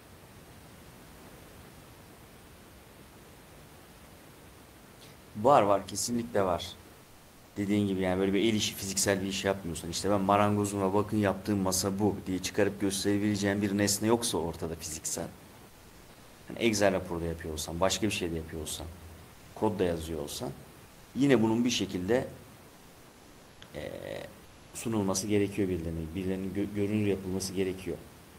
Var var kesinlikle var. Dediğin gibi yani böyle bir el işi fiziksel bir iş yapmıyorsan işte ben marangozuma bakın yaptığım masa bu diye çıkarıp gösterebileceğin bir nesne yoksa ortada fiziksel. Hani Excel raporu da yapıyor olsan, başka bir şey de yapıyor olsan, kod da yazıyor olsan yine bunun bir şekilde sunulması gerekiyor birilerine. Birilerinin gö- görünür yapılması gerekiyor.